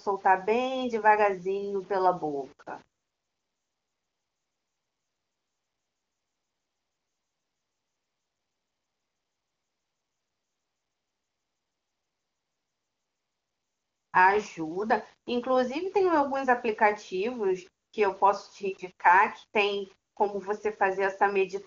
soltar bem devagarzinho pela boca. Ajuda. Inclusive, tem alguns aplicativos que eu posso te indicar que tem como você fazer essa